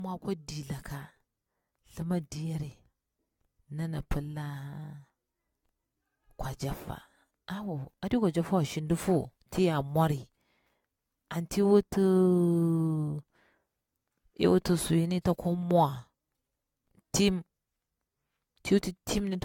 mwa kwa di laka, thlima diyari ndana pilla kwa jaffa, awo aɗi kwajaffa wa shindiffu tiya mwari anti wuti iwuti suyini ta kwa mwa mti, ti wuti mtin